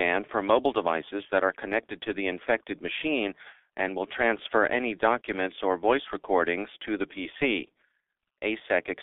scan for mobile devices that are connected to the infected machine and will transfer any documents or voice recordings to the PC. ASEC